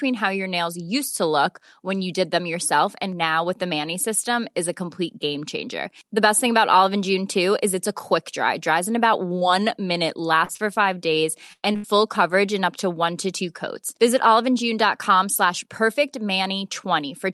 between who your news silk when you جد دم yourself and نا within system is a کمپوئی game changer the best آلو geons a کھک جائے جرائٹ for five days and full up چوانٹ آلون جینڈا خام ساش پرفیکٹ مینی ٹوانی فور